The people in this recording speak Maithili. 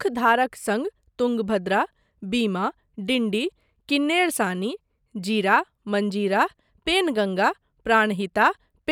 धारक सङ्ग तुङ्गभद्रा, बीमा, डिन्डी, किन्नेरसानी, जीरा, मँजीरा, पेनगङ्गा, प्राणहिता,